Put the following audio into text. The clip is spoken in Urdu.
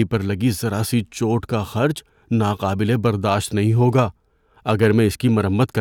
پر لگی ذرا سی چوٹ کا خرچ ناقابل برداشت نہیں ہوگا اگر میں اس کی مرمت